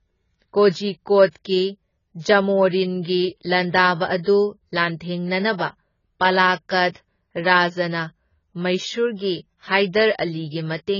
ꯀꯣꯖꯤꯀꯣꯗꯀꯤ ꯖꯥꯃꯣꯔꯤꯟꯒꯤ ꯂꯥꯟꯗꯥꯕ ꯑꯗꯨ ꯂꯥꯟꯊꯦꯡꯅꯅꯕ ꯄꯥꯂꯀꯗ ꯔꯥꯖꯥꯅ ꯃꯩꯁꯨꯔꯒꯤ ꯍꯥꯏꯗꯔ ꯑꯂꯤꯒꯤ ꯃꯇꯦꯡ